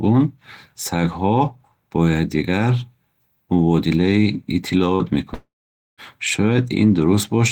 сагҳо бо якдигар мубодилаи иттилоот мекунанд. Шояд ин дуруст